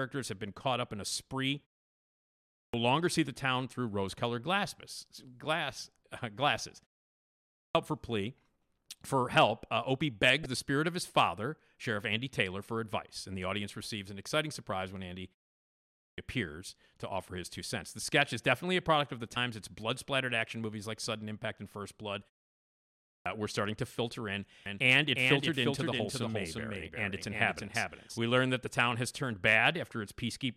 characters have been caught up in a spree longer see the town through rose colored glass, glass, uh, glasses. help for plea, for help, uh, Opie begs the spirit of his father, Sheriff Andy Taylor for advice, and the audience receives an exciting surprise when Andy appears to offer his two cents. The sketch is definitely a product of the times. It's blood splattered action movies like Sudden Impact and First Blood were starting to filter in, and it filtered into the wholesome Mayberry and its inhabitants. We learn that the town has turned bad after its peacekeeper